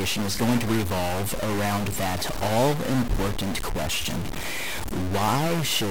is going to revolve around that all important question Why should